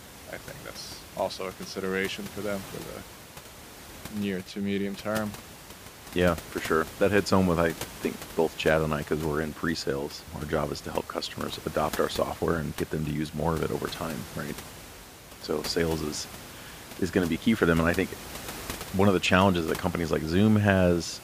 i think that's also a consideration for them for the near to medium term yeah for sure that hits home with i think both chad and i because we're in pre-sales our job is to help customers adopt our software and get them to use more of it over time right so sales is is going to be key for them and i think one of the challenges that companies like Zoom has,